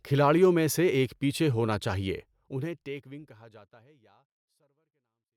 کھلاڑیوں میں سے ایک پیچھے ہونا چاہئے، انہیں 'ٹیکونگ' کہا جاتا ہے یا 'سرور' کے نام سے